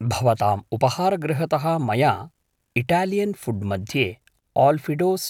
भवताम् उपहारगृहतः मया इटालियन् फुड् मध्ये आल्फिडोस्